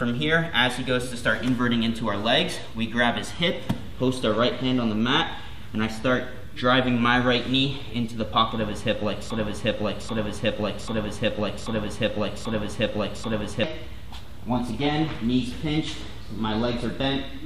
From here, as he goes to start inverting into our legs, we grab his hip, post our right hand on the mat, and I start driving my right knee into the pocket of his hip like so. Once again, knees pinched, my legs are bent,